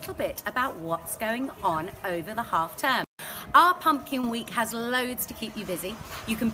bit about what's going on over the half term. Our pumpkin week has loads to keep you busy. You can